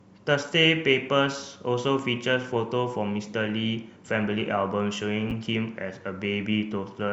Thursday papers also featured photo from Mister Lee family album showing him as a baby toddler